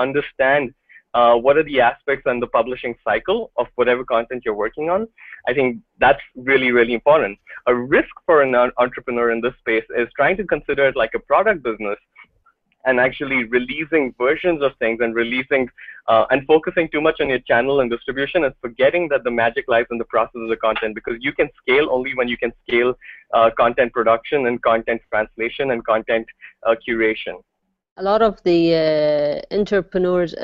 understand uh, what are the aspects and the publishing cycle of whatever content you're working on? I think that's really, really important. A risk for an entrepreneur in this space is trying to consider it like a product business and actually releasing versions of things and releasing uh, and focusing too much on your channel and distribution and forgetting that the magic lies in the process of the content because you can scale only when you can scale uh, content production and content translation and content uh, curation a lot of the uh, entrepreneurs